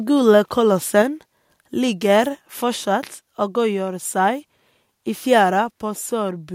gule kolossen ligger fortsatt og godgjør seg i fjæra på Sørbuøy.